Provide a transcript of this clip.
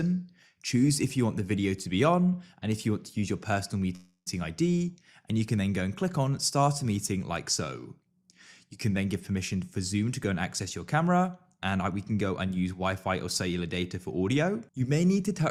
button, choose if you want the video to be on and if you want to use your personal meeting ID, and you can then go and click on start a meeting like so. You can then give permission for Zoom to go and access your camera, and we can go and use Wi-Fi or cellular data for audio. You may need to touch